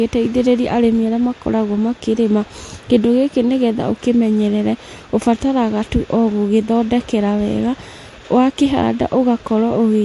ĩgĩteithĩrĩria arĩmi arĩa makoragwo makĩrĩma. Kĩndĩ gĩkĩ nĩgetha ũkĩmenyerere ũbataraga tu o gũgĩthondekera wega, wakĩhanda ũgakorwo